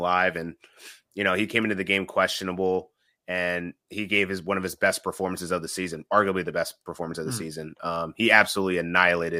live, and you know he came into the game questionable and he gave his one of his best performances of the season, arguably the best performance of the mm. season. Um, he absolutely annihilated